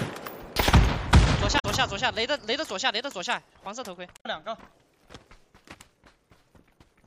左下左下左下，雷的雷的左下雷的左下，黄色头盔，两个，